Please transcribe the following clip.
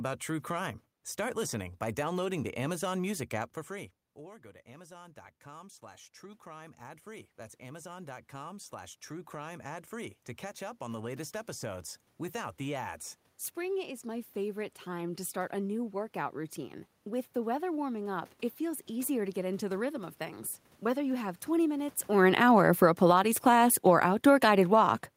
about true crime. Start listening by downloading the Amazon Music app for free or go to amazon.com slash true crime ad free. That's amazon.com slash true crime ad free to catch up on the latest episodes without the ads. Spring is my favorite time to start a new workout routine. With the weather warming up, it feels easier to get into the rhythm of things. Whether you have 20 minutes or an hour for a Pilates class or outdoor guided walk,